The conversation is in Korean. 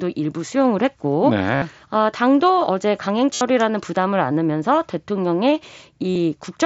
일부 수용을 했고 네. 어, 당도 어제 강행처리라는 부담을 안으면서 대통령의 이 국정